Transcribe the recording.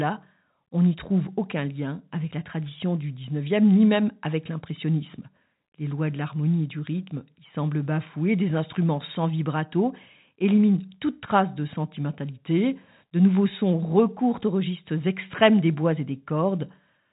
on n'y trouve aucun lien avec la tradition du XIXe, ni même avec l'impressionnisme. Les lois de l'harmonie et du rythme y semblent bafouées, des instruments sans vibrato éliminent toute trace de sentimentalité, de nouveaux sons recourent aux registres extrêmes des bois et des cordes.